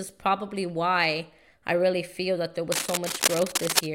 is probably why I really feel that there was so much growth this year,